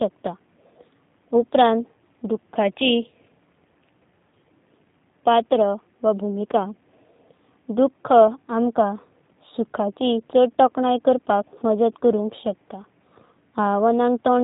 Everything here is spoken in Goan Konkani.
शकता। दुखाची पात्र वा भूमिका। दुख आम्हका सुखाची चाद ठोकणया कारणका मजा करुंक शकता। आव्हानक ठोण